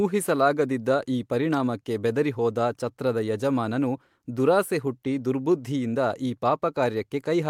ಊಹಿಸಲಾಗದಿದ್ದ ಈ ಪರಿಣಾಮಕ್ಕೆ ಬೆದರಿ ಹೋದ ಚತ್ರದ ಯಜಮಾನನು ದುರಾಸೆ ಹುಟ್ಟಿ ದುರ್ಬುದ್ಧಿಯಿಂದ ಈ ಪಾಪಕಾರ್ಯಕ್ಕೇ